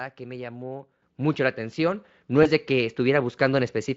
que me llamó mucho la atención. No es de que estuviera buscando en específico